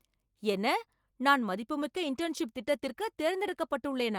என்ன, நான் மதிப்புமிக்க இன்டர்ன்ஷிப் திட்டத்திற்குத் தேர்ந்தெடுக்கப்பட்டுள்ளேனா